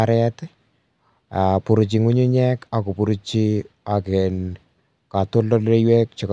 mbaret, um buruchi ng'unyunyek, ako buruchi ak um katoldoleiwek che